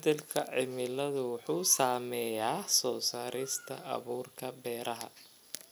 cimiladu wuxuu saameeyaa soo saarista abuurka beeraha.